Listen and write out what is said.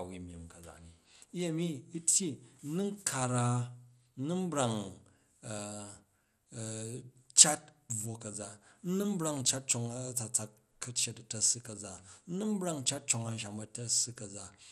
a wui myimm ka̱za ni, uyemi u̱ tyyi u̱ nan kara, u nun brang cat bvwo ka̱za, u̱ nu̱n brang cat cong a̱tsatsak ka̱ccet a̱ta̱ssa ka̱za u nun brang cat cong at a̱nsham a̱ta̱ssu kaza u nun brang cat cong at a̱nsham a̱ta̱ssu ka̱za